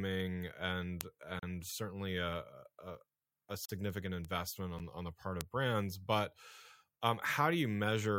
consuming and and certainly a, a a significant investment on on the part of brands but um, how do you measure